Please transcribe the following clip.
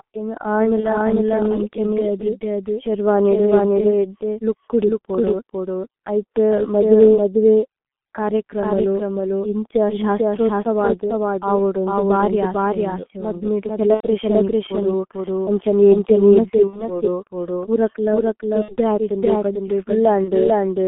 ഏന്ന അനേല അന്ഛനി। ഏദ്ദേ അദു ശേര്വനി ഏദ്ദു ഏദ്ദേ ലുക്കുദ് ഇപ്പുദു। ഐഥ മധ്വേ കരേക്രമലു ഏന്ഛ ശസ്ത്രോഥവദു। അവുദു ഏന്ഥു ബാരി ആസേവുന്ദു മധ്മേ। ഏദ്ദു ചേലേബ്രതിഓന് ഇപ്പുദു। അന്ഛനി ഏദ്ദേ ഉനസ്। ഇപ്പുദു പുര കല ഏദ്ദേ ആഥി ഏന്ദു ബന്ഛി ഫുല്ല। അന്ദു